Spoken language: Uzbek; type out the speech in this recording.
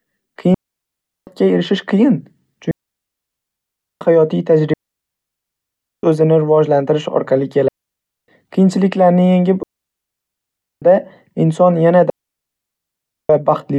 baxtga erishish qiyin, hayotiy tajribalar o‘z-o‘zini rivojlantirish orqali keladi. Qiyinchiliklarni yengib jarayonida inson yanada va baxtli